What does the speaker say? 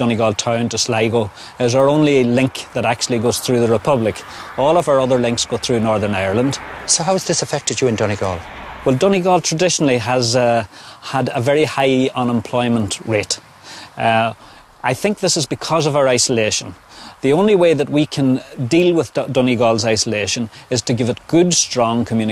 Donegal town to Sligo, is our only link that actually goes through the Republic. All of our other links go through Northern Ireland. So how has this affected you in Donegal? Well, Donegal traditionally has uh, had a very high unemployment rate. Uh, I think this is because of our isolation. The only way that we can deal with Donegal's isolation is to give it good, strong